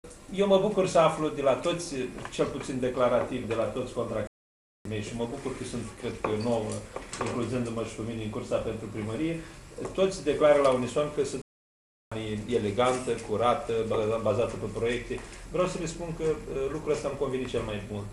eu mă bucur să aflu de la toți, cel puțin declarativ, de la toți contracandidații mei și mă bucur că sunt, cred că, nouă, incluzându-mă și pe mine în cursa pentru primărie, toți declară la unison că se campanie elegantă, curată, bazată pe proiecte. Vreau să le spun că eh, lucrul ăsta îmi convine cel mai mult.